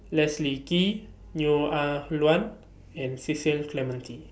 Leslie Kee Neo Ah Luan and Cecil Clementi